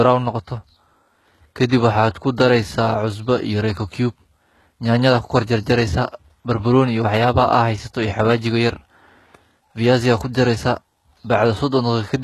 brown noqoto kadiib waxa ku dareysaa cusbo iyo reyko cube yanyadaa kuu kor jaarjareysa, barbaaroni iyo waxyabaha aa haysato iyo xawajiigo yaar, fiyasigaa kuu jareysaa, bacdaa sodoon daqiiqo kadiib